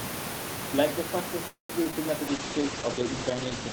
select the fastest way to Methodist Church Of The Incarnation